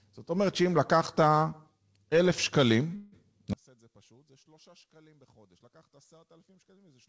זאת אומרת שאם לקחת 1,000 שקלים, נעשה את זה פשוט, זה 3 שקלים בחודש. לקחת 10,000 שקלים, זה 30